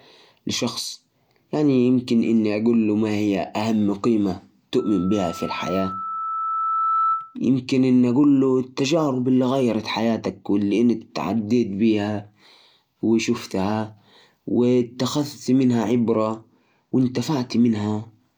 وش هو أكثر شيء تحبه في حياتك؟ وليش؟ هذا السؤال يساعدني أتعرف على اهتماماته وقيمة. السؤال الثاني، إذا كان عندك فرصة لتسافر أي مكان في العالم، وين بتروح؟ وليش؟ هذا يعطي فكرة عن شخصيته وأحلامه